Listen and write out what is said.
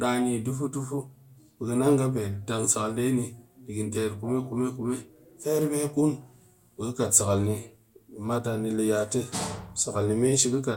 ni yi ter fermikun.